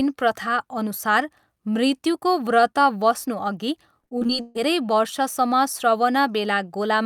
प्रथाअनुसार मृत्युको व्रत बस्नुअघि उनी धेरै वर्षसम्म श्रवणबेलागोलामा